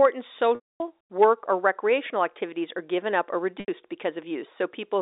social work or recreational activities are given up or reduced because of use. So people